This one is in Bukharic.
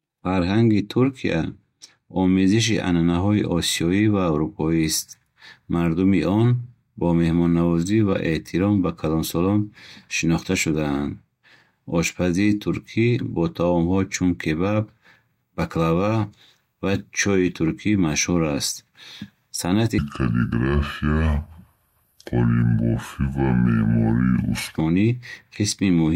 Фарҳанги Туркия омезиши анъанаҳои осиёӣ ва аврупоист. Мардуми он бо меҳмоннавозӣ ва эҳтиром ба калонсолон шинохта шудаанд. Ошпазии туркӣ бо таомҳо чун кебаб, баклава ва чойи туркӣ машҳур аст. Санъати каллиграфия, қолинбофӣ ва меъмории усмонӣ қисми